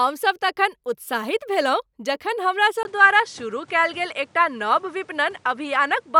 हमसभ तखन उत्साहित भेलहुँ जखन हमरासभ द्वारा शुरू कयल गेल एकटा नव विपणन अभियानक